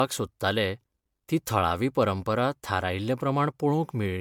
सोदताले ती थळावी परंपरा थारायिल्ले प्रमाण पळोवंक मेळ्ळी